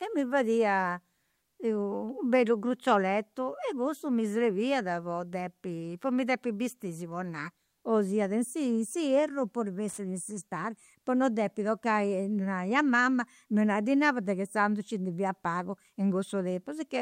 e mi fadia u' bellu gruzzolettu e cussu mi srebiat po depi po mi depi bistiri, si podit nai. O siat in si in s'ierru podit in s'istadi, po no depi tocai e ddu nai a mama a mi 'onai dinai poita che inzandus nci ndi fiat pagu, in cussu tempus, sicchè